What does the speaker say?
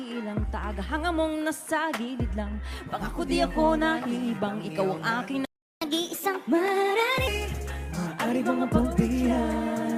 Naghanga mong nasa gilid lang Baka ko di ako nahihibang Ikaw ang aking nag-iisang Marani, maaari bang ang pagdiyan